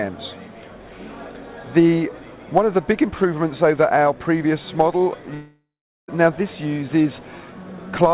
preamps. The, one of the big improvements over our previous model, now this uses class